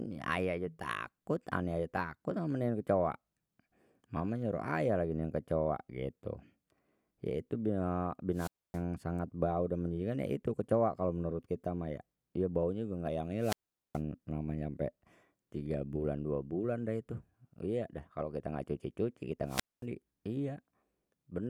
ayah aja takut kecoak, mama nyuruh ayah lagi iniin kecoak gitu, ya itu bnatang yang sangat bau dan menjijikan ya itu kecoak kalau menurut kita mah ya, ya baunya juga nggak ilang kan namanya ampe tiga bulan dua bulan dah itu iya dah kalau kita nggak cuci cuci kita mandi iya bener